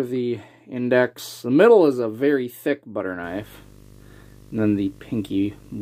the index. The middle is a very thick butter knife. And then the pinky